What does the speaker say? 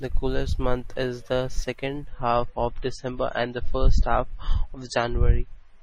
The coldest month is the second half of December and first half of January.